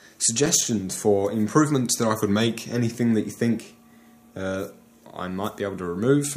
suggestions for improvements that I could make, anything that you think uh, I might be able to remove from